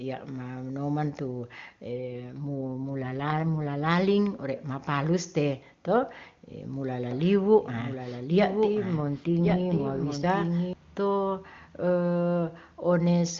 manoman tu mulalaling mulalaling ore' mapalus te to mulalaliwu ya ti montingi mowawisa to onesu